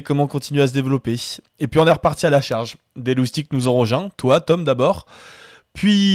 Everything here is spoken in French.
comment continuer à se développer. Et puis on est reparti à la charge. Des loustiques nous ont rejoints, toi, Tom d'abord. Puis